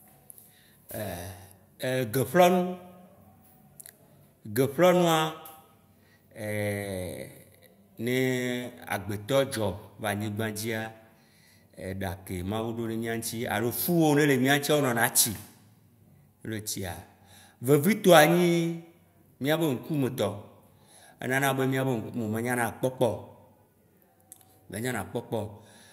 Geƒlɔ, Geƒlɔnua ne agbetɔ dzɔ va anyigba eɖa ke mawu ɖo ɖe mìa ŋti alo fu yiwo le mìa ŋtia wo nɔna tsi, nele tsia. Vevitɔ miabe nkumetɔ enana be mìabe ŋkume me nyana kpɔkpɔ, me nyana kpɔkpɔ.